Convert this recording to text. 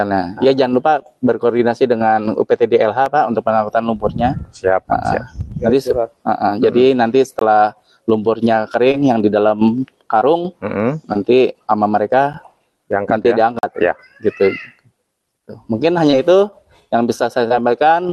Nah. Ya jangan lupa berkoordinasi dengan UPTDLH, Pak, untuk pengangkutan lumpurnya. Siap, uh uh, siap. Nanti uh, uh, hmm. jadi nanti setelah lumpurnya kering yang di dalam karung, hmm. nanti sama mereka yang nanti ya? diangkat. Ya. Gitu. Mungkin hanya itu yang bisa saya sampaikan.